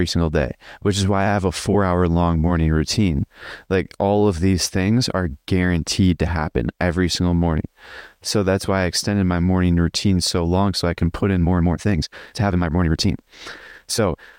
single day, which is why I have a four hour long morning routine. Like all of these things are guaranteed to happen every single morning. So that's why I extended my morning routine so long so I can put in more and more things to have in my morning routine. So